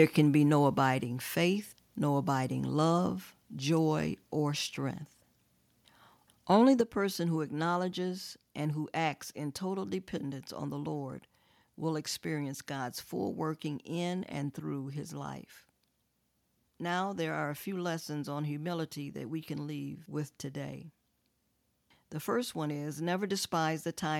can be no abiding faith, no abiding love, joy, or strength. Only the person who acknowledges and who acts in total dependence on the Lord will experience God's full working in and through his life. Now, there are a few lessons on humility that we can leave with today. The first one is never despise the time